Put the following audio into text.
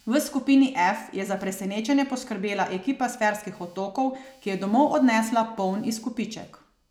V skupini F je za presenečenje poskrbela ekipa s Ferskih otokov, ki je domov odnesla poln izkupiček.